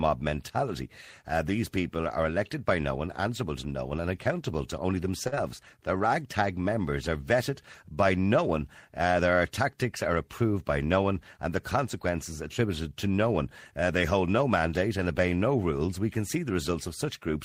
mob mentality. Uh, these people are elected by no one, answerable to no one, and accountable to only themselves. The ragtag members are vetted by no one. Uh, their tactics are approved by no one, and the consequences attributed to no one. Uh, they hold no mandate and obey no rules. We can see the results of such groups